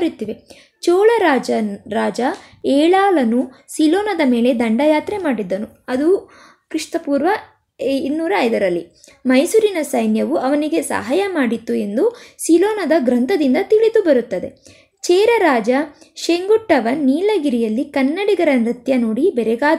ದೊರೆತಿವೆ ಚೋಳ ರಾಜ ರಾಜ ಏಳಾಲನು ಸಿಲೋನದ ಮೇಲೆ ದಂಡಯಾತ್ರೆ ಮಾಡಿದ್ದನು ಅದು ಕ್ರಿಸ್ತಪೂರ್ವ ಇನ್ನೂರ ಐದರಲ್ಲಿ ಮೈಸೂರಿನ ಸೈನ್ಯವು ಅವನಿಗೆ ಸಹಾಯ ಮಾಡಿತ್ತು ಎಂದು ಸಿಲೋನದ ಗ್ರಂಥದಿಂದ ತಿಳಿದು ಬರುತ್ತದೆ ಚೇರ ರಾಜ ಶೆಂಗುಟ್ಟವನ್ ನೀಲಗಿರಿಯಲ್ಲಿ ಕನ್ನಡಿಗರ ನೃತ್ಯ ನೋಡಿ ಬೆರೆಗಾದನು